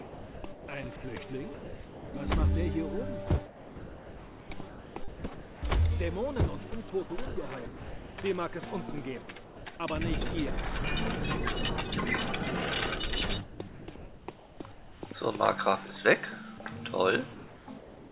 Ein Flüchtling? Was macht der hier oben? Dämonen und untote Ungeheuer. Die mag es unten geben aber nicht hier. So, Markgraf ist weg. Toll.